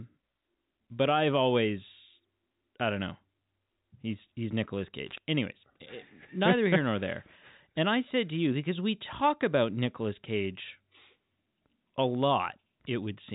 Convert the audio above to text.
but I've always, I don't know. He's he's Nicolas Cage. Anyways, eh, neither here nor there. And I said to you because we talk about Nicolas Cage a lot, it would